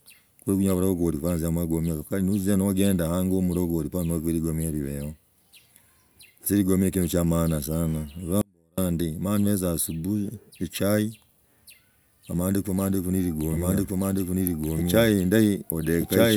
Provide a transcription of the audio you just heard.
sichirabalogoli bayanza magomia kandi notzi za nogenda ango ha mulogoli mpaka onyala ligomia libihi nzi ligomia na shindu sia maana sana lwa mbolaa ndii mala meza asubuhi echai mandieku ne ligomia echai endahi odeka